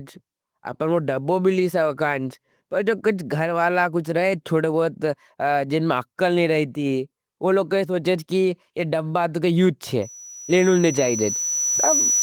अपना डबो भी ली सवकाणज। पर जो घरवाला कुछ रहेज, चोड़े बहुत जिनमें अकल नहीं रहेज, वो लोग कहीं सोचेज, कि ये डबा तो कही यूच्छे, लेने नहीं चाहिएज। साब